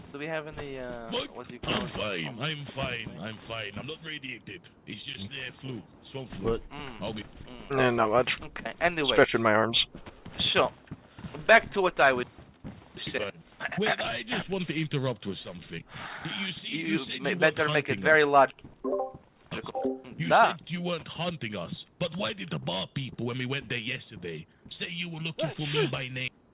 Do we have any, uh... What? What do you call I'm fine, I'm fine, I'm fine. I'm not radiated. It's just mm. the uh, flu. So flu. Mm. I'll be... Mm. No, not much. Okay, anyway. Stretching my arms. So, back to what I would say. Wait, I just want to interrupt with something. You see, you, you said you better make it very loud. You said you weren't hunting us, but why did the bar people, when we went there yesterday, say you were looking for me by name?